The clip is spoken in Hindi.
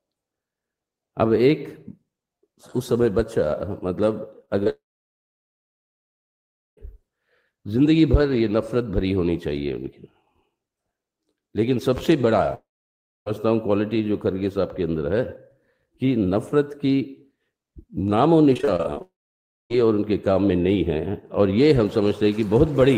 अब एक उस समय बच्चा मतलब अगर जिंदगी भर ये नफरत भरी होनी चाहिए उनकी लेकिन सबसे बड़ा समझता हूँ क्वालिटी जो खरगे साहब के अंदर है कि नफरत की नामो निशा और उनके काम में नहीं है और ये हम समझते हैं कि बहुत बड़ी